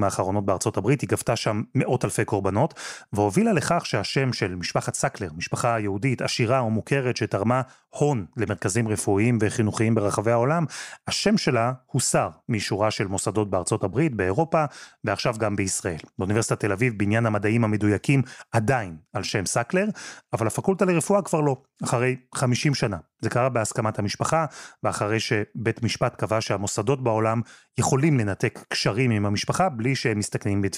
האחרונות בארצות הברית, היא גבתה שם מאות אלפי קורבנות, והובילה לכך שהשם של משפחת סקלר, משפחה יהודית עשירה ומוכרת שתרמה הון למרכזים רפואיים וחינוכיים ברחבי העולם, השם שלה הוסר משורה של מוסדות בארצות הברית, באירופה, ועכשיו גם בישראל. באוניברסיטת תל אביב בניין המדעים המדויקים עדיין על שם סקלר, אבל הפקולטה לרפואה כבר לא, אחרי 50 שנה. זה קרה בהסכמת המשפחה, ואחרי שבית משפט קבע שהמוסדות המחוזות בעולם יכולים לנתק קשרים עם המשפחה בלי שהם מסתכנים